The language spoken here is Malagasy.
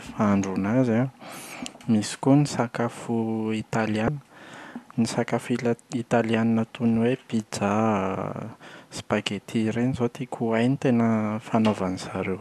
fahandro an’azy an. Misy koa ny sakafo italiana, ny sakafo ila- italiana toy ny hoe pizza, spaghetti ireny izao tiako ho hay ny tena fanaovan’izareo